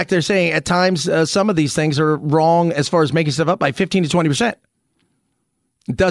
they're saying at times uh, some of these things are wrong as far as making stuff up by 15 to 20%. It doesn't